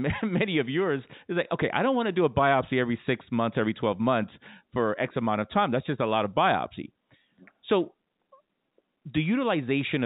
many of yours is like, okay, I don't want to do a biopsy every 6 months, every 12 months for X amount of time. That's just a lot of biopsy. So the utilization